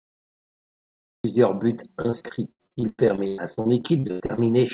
plusieurs buts inscrit il permet à son équipe de terminer